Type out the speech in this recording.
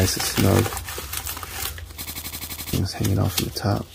nice and snug is hanging off the top.